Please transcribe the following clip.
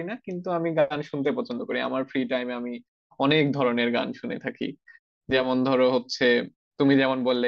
না কিন্তু আমি গান শুনতে পছন্দ করি আমার ফ্রি টাইমে আমি অনেক ধরনের গান শুনে থাকি যেমন ধরো হচ্ছে তুমি যেমন বললে